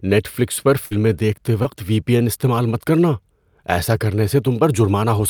Net flicks پر فلمیں دیکھتے وقت وی پی این استعمال مت کرنا۔ ایسا کرنے سے تم پر جرمانہ ہو